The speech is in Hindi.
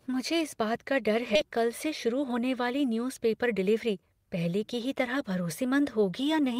मुझे इस बात का डर है कि कल से शुरू होने वाली न्यूज पेपर डिलीवरी पहले की ही तरह भरोसेमंद होगी या